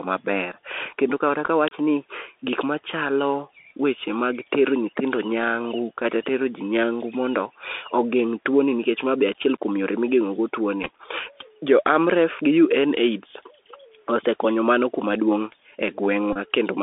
maber kendo kata ka wawachni gik machalo weche mag tero nyithindo nyangu kata tero ji nyangu mondo ogeng' tuoni nikech ma be achiel kuom yore migeng'o go tuoni. Jo AMREF gi UNAIDS osekonyo mano kuma duong' e gweng'wa kendo